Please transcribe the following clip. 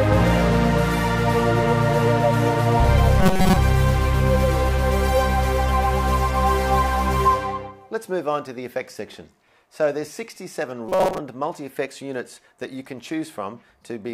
move on to the effects section. So there's 67 Roland multi-effects units that you can choose from to be